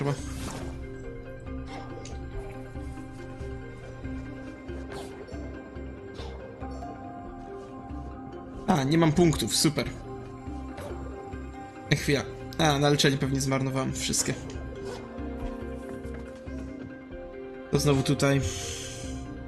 nie mam punktów, super. Chwila. A, na leczenie pewnie zmarnowałem wszystkie. To znowu tutaj.